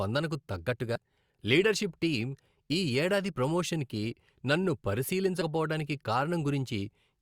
స్పందనకు తగ్గట్టుగా, leadership team ఈ ఏడాది ప్రమోషన్కి నన్ను పరిశీలించకపోవడానికి కారణం గురించి